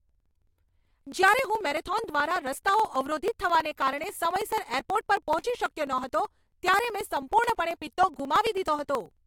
જ્યારે હું મેરેથોન દ્વારા રસ્તાઓ અવરોધિત થવાને કારણે સમયસર એરપોર્ટ પર પહોંચી શક્યો ન હતો ત્યારે મેં સંપૂર્ણપણે પિત્તો ગુમાવી દીધો હતો.